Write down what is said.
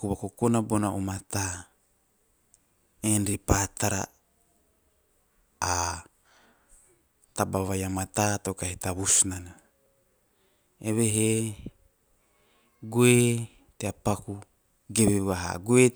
vakokona bona o mata ean pa tara a - a taba, o kaku vakokona bona o mata ean re pa tara a - a taba vai a mata to kahi tavus nana evehe goe tea paku geve vaha, goe